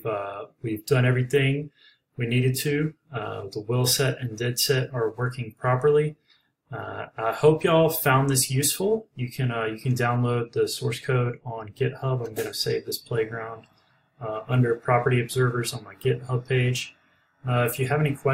uh, we've done everything we needed to. Uh, the will set and did set are working properly. Uh, I hope y'all found this useful. You can uh, you can download the source code on GitHub. I'm going to save this playground uh, under Property Observers on my GitHub page. Uh, if you have any